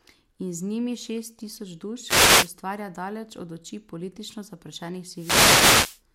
In z njimi šest tisoč duš, ki jih ustvarja daleč od oči politično zaprašenih sivih celic.